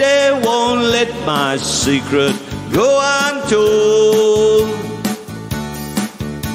they won't let my secret go untold.